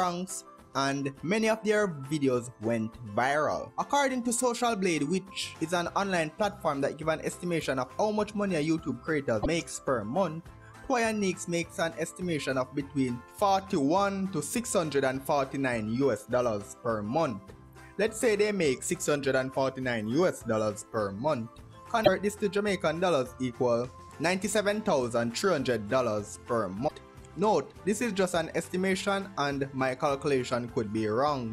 pranks and many of their videos went viral. According to Social Blade, which is an online platform that gives an estimation of how much money a YouTube creator makes per month, Twi and Neeks makes an estimation of between 41 to 649 US dollars per month. Let's say they make 649 US dollars per month. Convert this to Jamaican dollars equal $97,300 per month. Note, this is just an estimation and my calculation could be wrong.